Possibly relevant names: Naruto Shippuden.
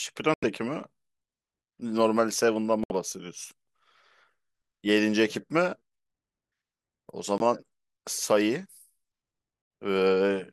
Shippuden'deki mi? Normal Seven'dan mı bahsediyorsun? Yedinci ekip mi? O zaman sayı ee,